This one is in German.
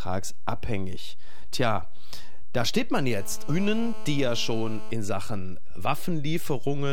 abhängig. Tja, da steht man jetzt. Grünen, die ja schon in Sachen Waffenlieferungen,